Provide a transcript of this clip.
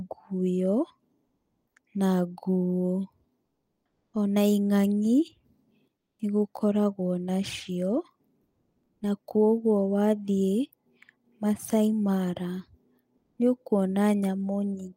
nguyo, na nguũ. Ona ing'ang'i nĩ gũkoragwo nacio na kuũguo wathiĩ Maasai Mara nĩ ũkuona nyamũ nyingĩ